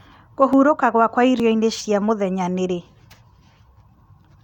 kũhurũka gwakwa irio-inĩ cia mũthenya nĩrĩ